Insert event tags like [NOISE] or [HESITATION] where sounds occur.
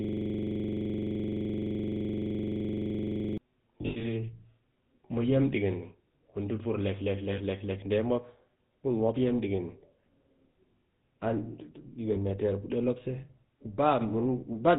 di mu yem ɗikin ku di vur lek lek lek lek dee mop, ku di mop yem dikin [HESITATION] dikin mee ter ku mop tse. ba